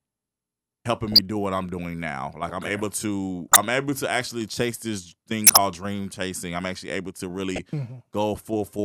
helping me do what I'm doing now. Like I'm able to I'm able to actually chase this thing called dream chasing. I'm actually able to really mm-hmm. go full